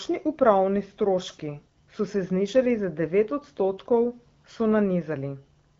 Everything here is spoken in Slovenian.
upravni stroški so se znižali za devet odstotkov, so nanizali.